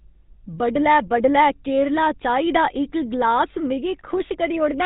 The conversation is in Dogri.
बडलै बडलै केरला चाही दा इक ग्लास मिगी खुश करी ओड़दा